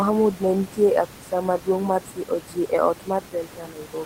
Mohamud ne nitie e apise maduong' mar CoG e ot mar Delta, Nairobi.